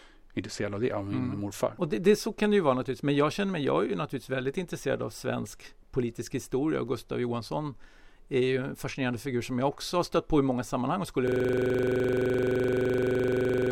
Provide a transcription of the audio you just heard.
intresserade av det, av min mm. morfar. Och det, det, så kan det ju vara naturligtvis, men jag känner mig, jag är ju naturligtvis väldigt intresserad av svensk politisk historia och Gustav Johansson är ju en fascinerande figur som jag också har stött på i många sammanhang och skulle